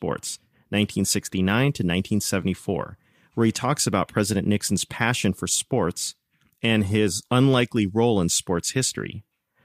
Sports, 1969 to 1974, where he talks about President Nixon's passion for sports and his unlikely role in sports history.